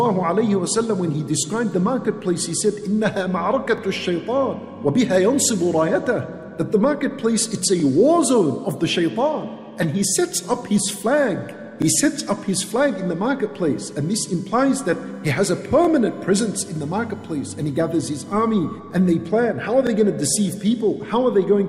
alayhi sallam, when he described the marketplace, he said, إِنَّهَا مَعْرَكَةُ الشَّيْطَانِ وَبِهَا يَنْصِبُ رَايَتَهُ That the marketplace, it's a war zone of the shaitan. And he sets up his flag he sets up his flag in the marketplace, and this implies that he has a permanent presence in the marketplace and he gathers his army and they plan how are they going to deceive people? How are they going